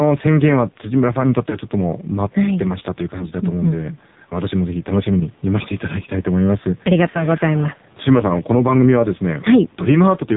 の宣言は辻村ファンにとってちょっともう待ってましたという感だと思うんで、はい私もぜひ楽しみに読ませていただきたいと思いますありがございます辻村さんこの番組はですね、はい、ドリームハートとい